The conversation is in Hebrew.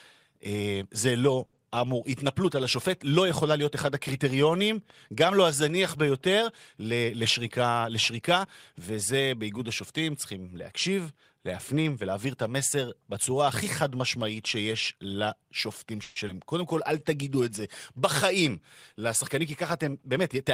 אה, זה לא אמור, התנפלות על השופט לא יכולה להיות אחד הקריטריונים, גם לא הזניח ביותר, לשריקה, לשריקה, וזה באיגוד השופטים צריכים להקשיב, להפנים ולהעביר את המסר בצורה הכי חד משמעית שיש לשופטים שלהם. קודם כל, אל תגידו את זה בחיים לשחקנים, כי ככה אתם באמת